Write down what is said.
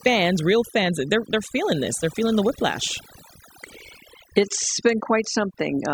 fans, real fans, they're they're feeling this. They're feeling the whiplash. It's been quite something.